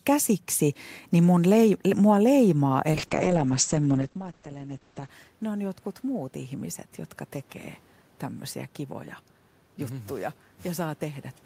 käsiksi, niin mun leim- mua leimaa ehkä elämässä semmoinen, että mä ajattelen, että ne on jotkut muut ihmiset, jotka tekee tämmöisiä kivoja mm. juttuja mm. ja saa tehdä